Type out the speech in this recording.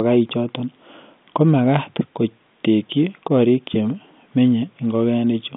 ngogaik choton ko makat ko tekyi korik che menye ngogenichu